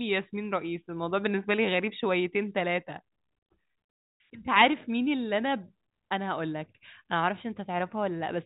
ياسمين رئيس الموضوع بالنسبة لي غريب شويتين ثلاثة انت عارف مين اللي انا ب... انا هقول لك انا معرفش انت تعرفها ولا لا بس